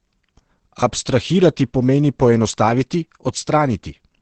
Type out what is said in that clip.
Abstrahirati pomeni poenostaviti, odstraniti.